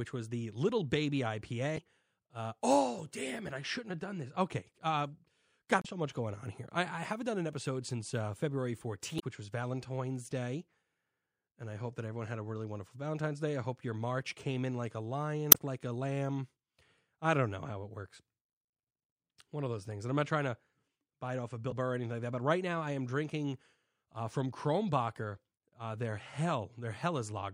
which was the Little Baby IPA uh, oh, damn it. I shouldn't have done this. Okay. Uh, God, so much going on here. I, I haven't done an episode since uh, February 14th, which was Valentine's Day. And I hope that everyone had a really wonderful Valentine's Day. I hope your March came in like a lion like a lamb. I don't know how it works. One of those things. And I'm not trying to bite off a of Bill Burr or anything like that. But right now, I am drinking uh, from Krombacher uh, their Hell. Their Hell is lager.